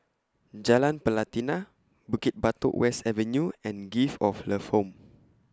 Jalan Pelatina Bukit Batok West Avenue and Gift of Love Home